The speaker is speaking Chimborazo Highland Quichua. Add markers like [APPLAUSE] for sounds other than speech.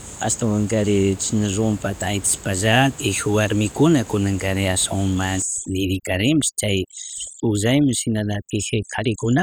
ashtawankari chishna rumpata jaytashpallati warmikuna kunankari ashawan mas dedicaripish chay [NOISE] chay pugllayman shinalatik karikunapish